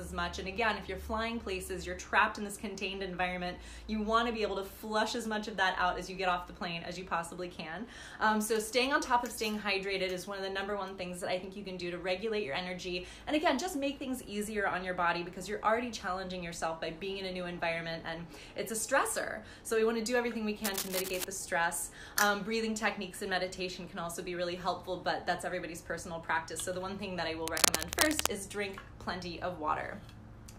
as much. And again, if you're flying places, you're trapped in this contained environment, you wanna be able to flush as much of that out as you get off the plane as you possibly can. Um, so staying on top of staying hydrated is one of the number one things that I think you can do to regulate your energy. And again, just make things easier on your body because you're already challenging yourself by being in a new environment and it's a stressor. So we wanna do everything we can to mitigate the stress. Um, breathing techniques and meditation can also be really helpful helpful, but that's everybody's personal practice. So the one thing that I will recommend first is drink plenty of water.